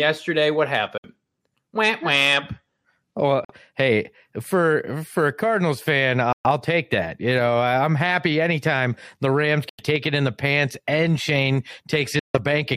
yesterday, what happened? Wamp, wamp. Well, oh, uh, hey, for for a Cardinals fan, uh, I'll take that. You know, I'm happy anytime the Rams take it in the pants and Shane takes it bank